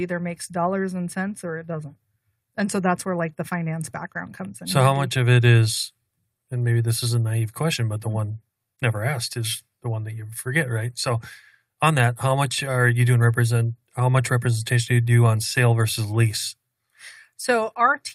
either makes dollars and cents or it doesn't and so that's where like the finance background comes in so how much of it is and maybe this is a naive question but the one never asked is the one that you forget right so on that how much are you doing represent how much representation do you do on sale versus lease so our